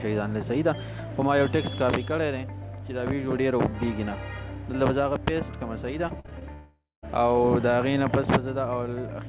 شئ ځان له صحیح ده خو ما یو ټیکس کاپی کړی دی چې دا ویډیو ډېره اوږدېږي نه دلته به زه هغه پیسټ کړم صحیح ده او د هغې نه پس به زه دا اخرنۍ